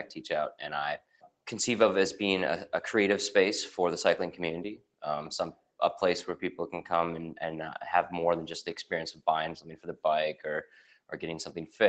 Teachout and I conceive of as being a, a creative space for the cycling community. Um, some a place where people can come and, and uh, have more than just the experience of buying something for the bike or, or getting something